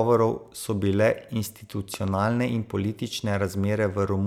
pogovorov so bile institucionalne in politične razmere v